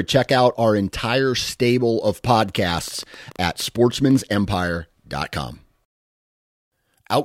check out our entire stable of podcasts at sportsmansempire.com.